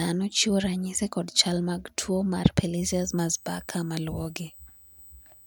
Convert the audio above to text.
dhano chiwo ranyisi kod chal mag tuo mar Pelizaeus Merzbacher maluwogi